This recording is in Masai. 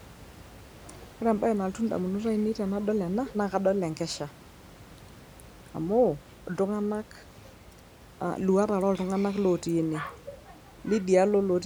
ore embaye nalotu indamunot ainei tenadol ena naa kadol enkesha amu iltung'anak uh iluat are oltung'anak lotii ene lidialo olotii